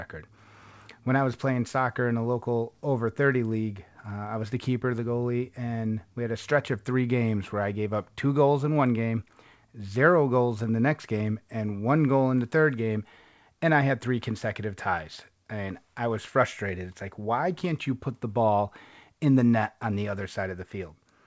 record. When I was playing soccer in a local over 30 league, uh, I was the keeper, the goalie, and we had a stretch of three games where I gave up two goals in one game, zero goals in the next game, and one goal in the third game. And I had three consecutive ties. And I was frustrated. It's like, why can't you put the ball in the net on the other side of the field?